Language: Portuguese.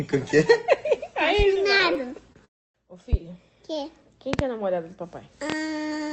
Com quê? Apaixonado. Ô filho. Quê? Quem que é a namorada do papai? Hum,